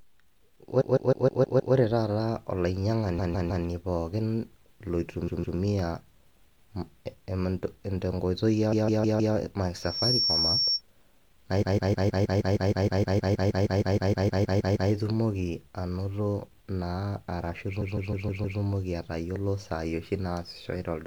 Wore taata olainyiangani pookin loitumiyiai tenkoitoi e my safaricom app, naa itumoki ainoto naa arashu itumoki aatayiolo isaai oshi naasishoi tolduka